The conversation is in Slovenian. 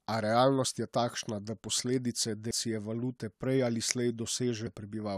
A realnost je takšna, da posledice devalvacije valute prej ali slej dosežejo prebivalstva.